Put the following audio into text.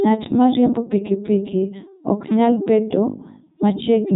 Ng'at ma riembo pikipiki ok nyal bedo machiegni